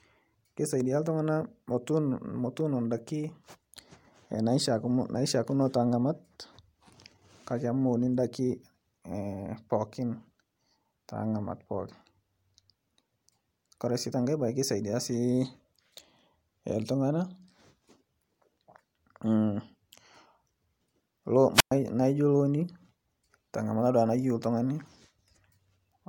keisadia ltunganak motuno ndaki naishakino tengamat kake amu meuni ndaki pookin tengamat pooki, Kore si tenkae bae kesaidia sii ltunganak naijo looni tangamata naduake nayeu ltungani